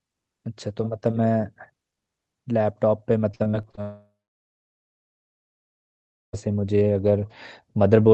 अच्छा तो मतलब मैं लैपटॉप पे मतलब मैं अ, जैसे मुझे अगर मदरबोर्ड